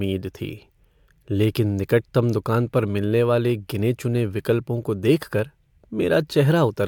उम्मीद थी, लेकिन निकटतम दुकान पर मिलने वाले गिने चुने विकल्पों को देखकर मेरा चेहरा उतर